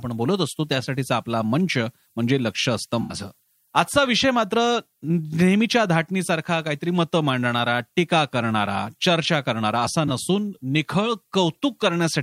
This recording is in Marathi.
आपण बोलत असतो त्यासाठीचा आपला मंच म्हणजे लक्ष असतं माझं आजचा विषय मात्र नेहमीच्या धाटणीसारखा काहीतरी मतं मांडणारा टीका करणारा चर्चा करणारा असा नसून निखळ कौतुक करण्यासाठीचा